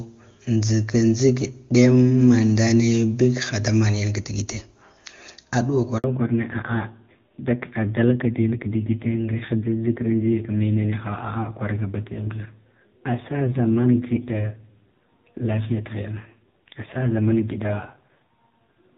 jhige jhige ɗemma ndane bikha da manayan digite aduwa kwaran kwara ne da kiɗa dalka digite ngih da jhikma ajhiya ka mena niha ah kwargaba diyenbi asa zaman ngida lafiya tihin asa zaman ngida